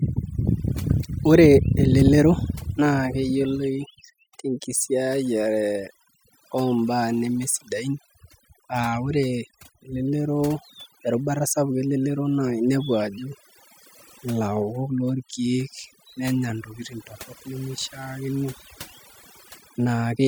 Ore elelero naa keyiolou enkisiayiare ombaa nemesidain aa Ore erubata sapuk elelero naa inepu ajo ilaokok lorkeek nenya ntokiting torrok nemishiakino naa